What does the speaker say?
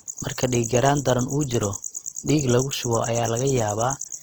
Marka dhiig-yaraan daran uu jiro, dhiig lagu shubo ayaa laga yaabaa inay lagama maarmaan noqoto.